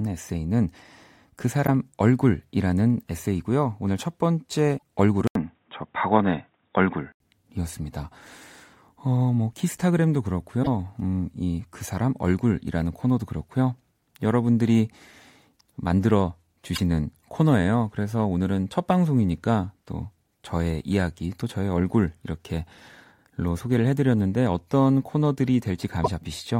에세이는 그 사람 얼굴이라는 에세이고요. 오늘 첫 번째 얼굴은 저 박원의 얼굴이었습니다. 어, 뭐 키스타그램도 그렇고요. 음, 이 그 사람 얼굴이라는 코너도 그렇고요. 여러분들이 만들어 주시는 코너예요. 그래서 오늘은 첫 방송이니까 또 저의 이야기, 또 저의 얼굴 이렇게 로 소개를 해드렸는데 어떤 코너들이 될지 감이 잡히시죠?